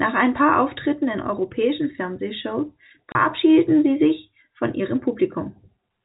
Nach ein paar Auftritten in europäischen Fernsehshows verabschiedeten sie sich von ihrem Publikum.